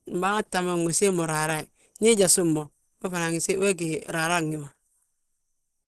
Mbaaŋa ta ma win gi siim mo raaraaye, ndu ujasim mo, we fe ana win gisiim, wee gí raaraa wi ma.